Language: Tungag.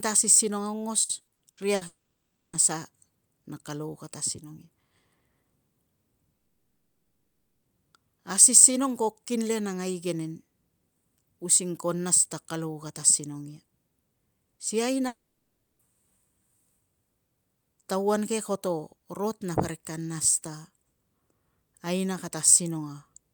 ta asisinong aungos ria a sa kalou kata asinong ia. asisinong ko kinle nang a igenen using ko nas ta kalou kata asinong ia. Si aina tauan ke, koto rot na parik ka nas ta